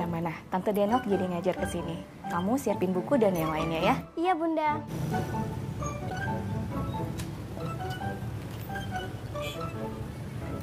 kemana-mana. Tante Denok jadi ngajar ke sini. Kamu siapin buku dan yang lainnya ya. Iya, Bunda.